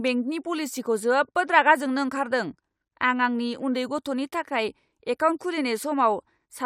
बेंकनि पलिसिखौ जोबोद रागा जोंनो ओंखारदों। आं आंनि उन्दै गथ'नि थाखाय एकाउन्ट खुलिनाय समाव